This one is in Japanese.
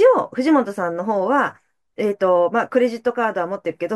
応、藤本さんの方は、えっと、まあ、クレジットカードは持ってるけど、